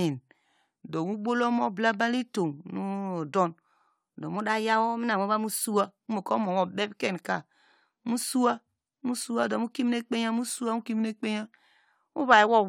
do mu baw omo blaba muda yor omina muva sosowa, omuka omowo uberke ka musosowa musosowa, domokimin kpeye musosowa, uvav wo